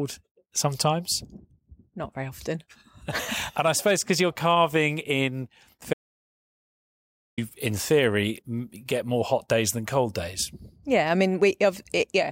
sometimes? Not very often. and I suppose because you're calving in you in theory m- get more hot days than cold days. Yeah, I mean we it, yeah